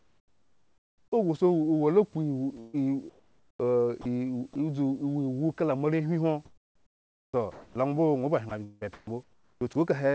iwu kalaŋwo mbo ogŋo a udzu owo iwu kala moarehwinhwon, toh la ŋwo mbo ba hyen dzu puapyon mbo, toh l chuku kahe